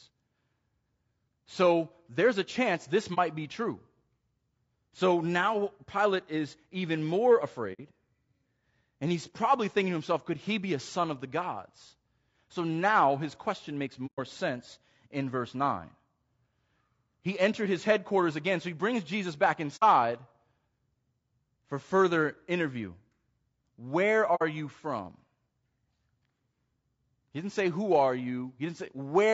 So there's a chance this might be true. So now Pilate is even more afraid, and he's probably thinking to himself, could he be a son of the gods? So now his question makes more sense in verse 9. He entered his headquarters again, so he brings Jesus back inside for further interview. Where are you from? He didn't say, Who are you? He didn't say, Where